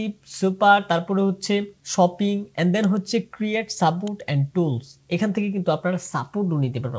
super তারপরে হচ্ছে shopping and then হচ্ছে ক্রিয়েট সাপোর্ট অ্যান্ড টুলস এখান থেকে কিন্তু আপনারা সাপোর্টও নিতে পারবেন